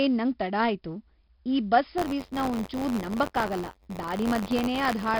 ನಂಗ್ ತಡ ಆಯ್ತು. ! ಈ ಬಸ್ ಸರ್ವಿಸ್ನ ಒಂದ್ ಚೂರು ನಂಬಕ್ ಆಗಲ್ಲ ದಾರಿ ಮದ್ಯೇನೆ ಅದ್